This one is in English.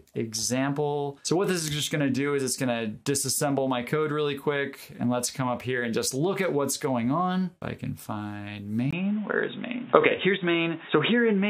example. So what this is just gonna do is it's gonna disassemble my code really quick and let's come up here and just look at what's going on. If I can find main, where is main? Okay, here's main. So here in